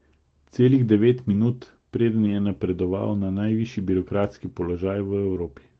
Celih devet minut, preden je napredoval na najvišji birokratski položaj v Evropi.